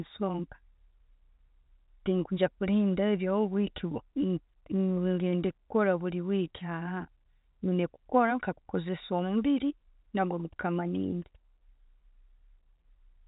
tinkwijja kulindaebyo, ngendekukorabuliweek, nina kukora nkakozesa omubiri nagwo gukamanyira.